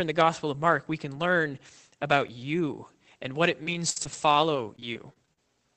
in the Gospel of Mark, we can learn about you and what it means to follow you.